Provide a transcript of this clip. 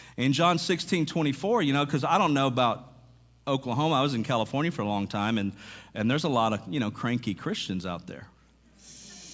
In John 16, 24, you know, because I don't know about Oklahoma, I was in California for a long time, and, and there's a lot of, you know, cranky Christians out there.